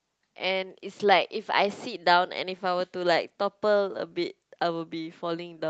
and it's like if I sit down and if I were to like topple a bit I will be falling